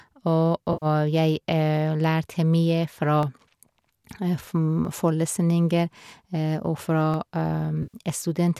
og Og jeg lærte mye fra fm forelesninger og fra studenter.